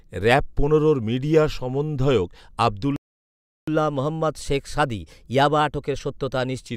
RAB পনেরোর media সমন্ধয়ক আবদুল্লাহ মোহাম্মদ শেখ সাদী ইয়াবা আটকের সত্যতা নিশ্চিত